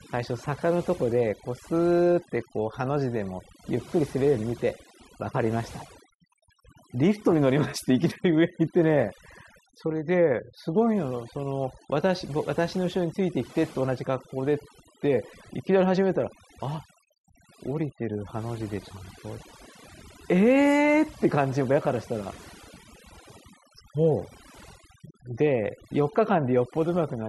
最初坂のとこで、こうスーってこう、ハの字でもゆっくり滑れるの見て、わかりましたって。リフトに乗りまして、いきなり上に行ってね、それで、すごいの、その、私、ぼ私の後ろについてきてって同じ格好でって言って、いきなり始めたら、あ、降りてるハの字でちゃんと、つって、えーって感じ、親からしたら、そう。で、4日間でよっぽど上手くな